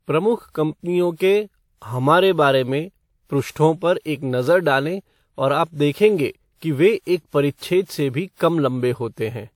प्रमुख कंपनियों के 'हमारे बारे में' पृष्ठों पर एक नज़र डालें और आप देखेंगे कि वे एक परिच्छेद से भी कम लंबे होते हैं।